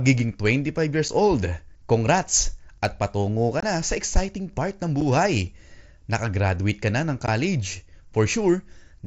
pagiging 25 years old. Congrats! At patungo ka na sa exciting part ng buhay. Nakagraduate ka na ng college. For sure,